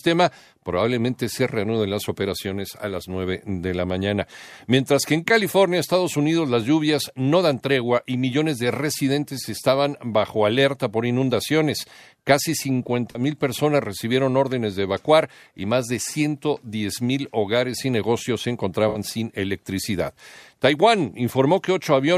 sistema. Probablemente se reanuden las operaciones a las 9 de la mañana. Mientras que en California, Estados Unidos, las lluvias no dan tregua y millones de residentes estaban bajo alerta por inundaciones. Casi 50.000 personas recibieron órdenes de evacuar y más de 110.000 mil hogares y negocios se encontraban sin electricidad. Taiwán informó que ocho aviones